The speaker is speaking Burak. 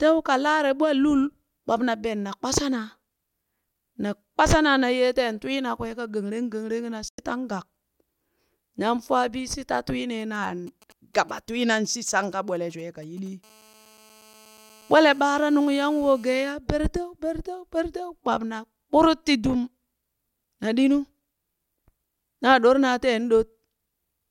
ka laare ɓol lul kpak na benne na kpashana na kpashana na yee teen twiina kwee ka gengreng genreng na shitan gak, nan faa bii shita twiinee naa gaɓa twiina shi shanka bwele shween ka yilii ɓole ɓaara nungyan woo gee yaa Bereteu, Bereteu, Bereteu, kpak na kpurut ti dum na ɗinu naa ɗorna teen ɗot